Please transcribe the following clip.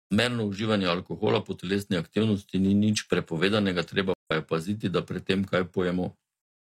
Zmerno uživanje alkohola po telesni aktivnosti ni nič prepovedanega, treba pa je paziti, da pred tem kaj pojemo.